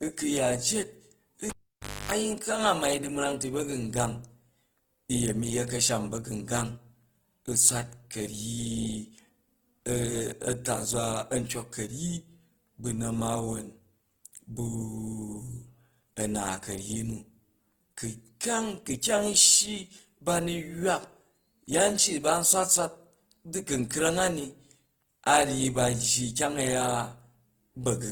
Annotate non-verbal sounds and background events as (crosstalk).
u ku ya jet u nkkang a mai dumrang ti ɓa̱gungang, uyemi yet ka̱sham ba̱gungang u̱ swat ka̱ryyi i (hesitation) aa tazwa antyok ka̱yyi ba̱ na̱mawon baaa a̱na ka̱ryyi na ku, kyong, ku kyang n shyi ba nu yywak yan ji ba nswot swat du̱ ku̱nkrang ani a̱ ryyi ba jji kyang a̱ya ba̱guguk